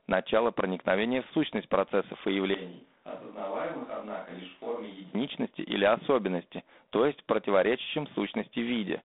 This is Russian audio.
начало проникновения в сущность процессов и явлений, осознаваемых, однако, лишь в форме единичности или особенности, то есть в противоречащем сущности виде.